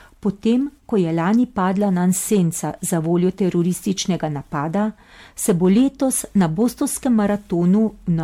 Potem ko je lani padla nanj senca zavoljo terorističnega napada, se bo letos na Bostonskem maratonu